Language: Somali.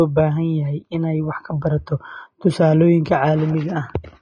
u baahan tahay inay wax ka barato tusaalooyinka caalamiga ah.